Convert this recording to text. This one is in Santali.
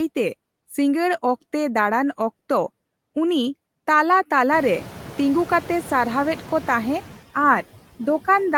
ᱛᱮ ᱥᱤᱸᱜᱟᱹᱲ ᱚᱠᱛᱮ ᱫᱟᱲᱟᱱ ᱚᱠᱛᱚ, ᱩᱱᱤ ᱛᱟᱞᱟᱼᱛᱟᱞᱟ ᱨᱮ ᱛᱤᱸᱜᱩ ᱠᱟᱛᱮ ᱥᱟᱨᱦᱟᱣ ᱮᱫ ᱠᱚ ᱛᱟᱦᱮᱸ ᱟᱨ ᱫᱚᱠᱟᱱᱫᱟᱨ